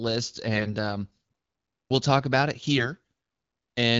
list, and um, we'll talk about it here and